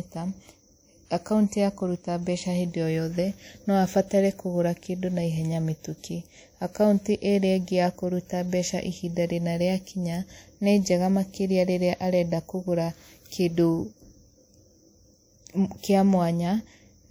ta, akaunti ya kũruta mbeca hĩndĩ o yothe no abatare kũgũra kĩndũ naihenya mĩtũkĩ, akaunti ĩrĩa ĩngi ya kũruta mbeca ihinda rĩna rĩakinya nĩ njega makĩria rĩrĩa arenda kũgũra kĩndu kĩa mwanya